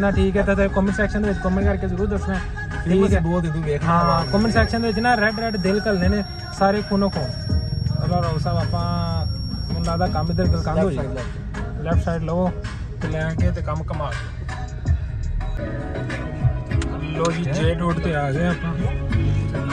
ਨਾ ਠੀਕ ਹੈ ਤਾਂ ਕਮੈਂਟ ਸੈਕਸ਼ਨ ਦੇ ਵਿੱਚ ਕਮੈਂਟ ਕਰਕੇ ਜ਼ਰੂਰ ਦੱਸਣਾ ਠੀਕ ਹੈ ਬਹੁਤ ਦੇ ਵੇਖ ਹਾਂ ਕਮੈਂਟ ਸੈਕਸ਼ਨ ਦੇ ਵਿੱਚ ਨਾ ਰੈੱਡ ਰੈੱਡ ਦਿਲ ਕਰ ਨੇ ਸਾਰੇ ਖੂਨੋ ਖੂਨ ਅਗਰ ਰੌਸ ਸਾਹਿਬ ਆਪਾਂ ਮੈਨੂੰ ਲੱਗਦਾ ਕੰਮ ਇਧਰ ਕੰਮ ਹੋ ਜਾਏਗਾ ਲੈਫਟ ਸਾਈਡ ਲਓ ਤੇ ਲੈ ਕੇ ਤੇ ਕੰਮ ਕਮਾ ਲਓ ਲੋ ਜੀ ਜੇ ਰੋਡ ਤੇ ਆ ਗਏ ਆਪਾਂ